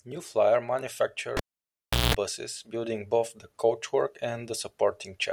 New Flyer manufactures buses, building both the coachwork and the supporting